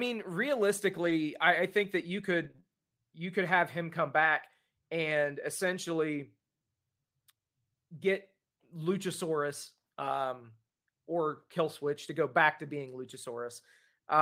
mean, realistically, I, I think that you could you could have him come back and essentially get Luchasaurus um, or Killswitch to go back to being Luchasaurus,